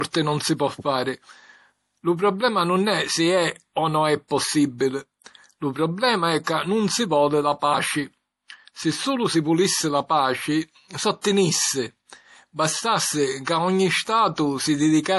non si po fari. Lu problema nun è si è o no è possìbili. Lu problema è ca nun si voli la paci. Si sulu si vulissi la paci, s'ottinissi. Bastassi ca ogni Statu si didicassi